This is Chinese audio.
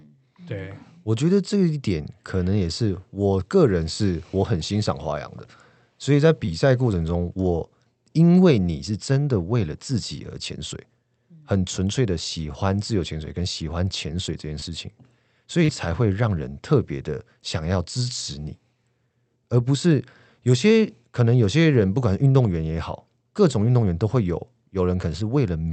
对，我觉得这一点可能也是我个人是我很欣赏华阳的。所以在比赛过程中，我因为你是真的为了自己而潜水，很纯粹的喜欢自由潜水跟喜欢潜水这件事情，所以才会让人特别的想要支持你。而不是有些可能有些人不管运动员也好，各种运动员都会有有人可能是为了名